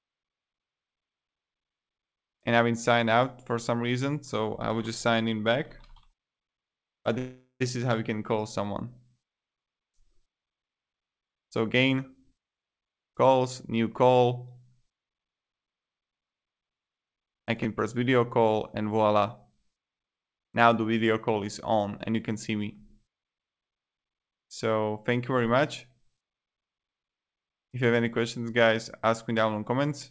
and I've been signed out for some reason so I will just sign in back but this is how you can call someone so again calls new call I can press video call and voila now the video call is on and you can see me so thank you very much if you have any questions guys ask me down in comments